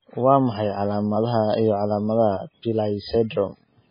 Waa maxay calaamadaha iyo calaamadaha Pillay syndrome?